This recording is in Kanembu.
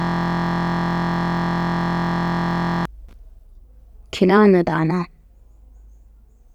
daa Kilia na daana